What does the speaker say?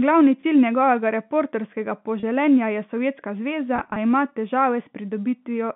Glavni cilj njegovega reporterskega poželenja je Sovjetska zveza, a ima težave s pridobitvijo